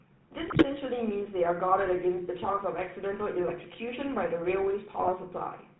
this essentially means they are guarded against the chance of accidental electrocution by the railway's power supply